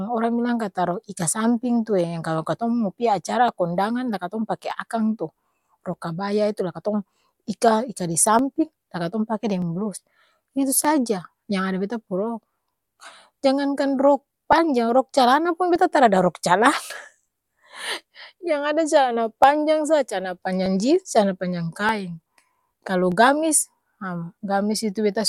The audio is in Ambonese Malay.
orang bilang kata ika samping tu ee yang kalo katong mo pi acara kondangan la katong pake akang tu, rok kabaya itu la katong ika, ika di samping, la katong pake deng blus, itu saja, yang ada beta pung rok, jangankan rok panjang, rok calana pun beta tarada rok calana yang ada calana panjang sa, calana panjang jins, calana panjang kaeng, kalo gamis, ha gamis itu beta